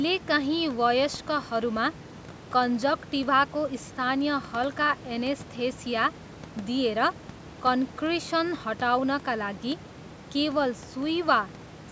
कहिलेकाहीँ वयस्कहरूमा कन्जक्टिभाको स्थानीय हल्का एनेस्थेसिया दिएर कन्क्रिसन हटाउनका लागि केवल सुई वा